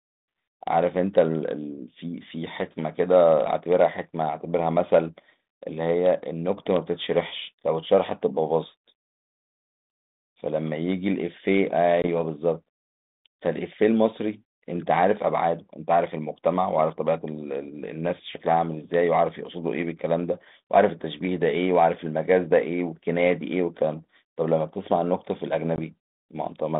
عارف انت ال... ال... في في حكمة كده اعتبرها حكمة اعتبرها مثل اللي هي النكتة ما بتتشرحش لو اتشرحت تبقى باظت فلما يجي الإفيه ايوه بالظبط فالإفيه المصري انت عارف ابعاده انت عارف المجتمع وعارف طبيعة ال... ال... الناس شكلها عامل ازاي وعارف يقصدوا ايه بالكلام ده وعارف التشبيه ده ايه وعارف المجاز ده ايه والكناية دي ايه والكلام ده طب لما بتسمع النكتة في الأجنبي ما انت ما